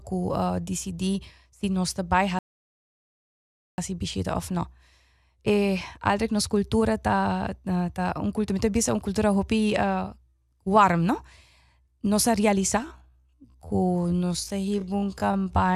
ku uh, si nos tabay hasi bisita of no. E Aldrek nos cultura ta ta un cultura, mi bisa un cultura hopi warm, no? Nos realiza ku nos të hipun kampanja